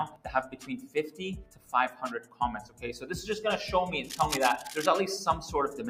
now that have between 50 to 500 comments, okay? So this is just gonna show me and tell me that there's at least some sort of demand